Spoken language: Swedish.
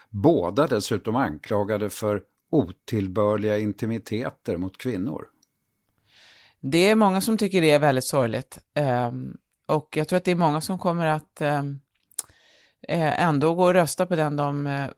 båda dessutom anklagade för otillbörliga intimiteter mot kvinnor? Det är många som tycker det är väldigt sorgligt. Ehm, och jag tror att det är många som kommer att ehm, Eh, ändå gå och rösta på den de, eh,